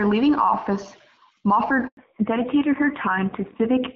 leaving office, Mofford dedicated her time to civic